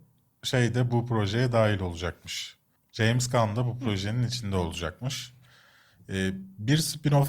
şey de bu projeye dahil olacakmış. James Gunn da bu projenin Hı. içinde olacakmış. E, bir spin-off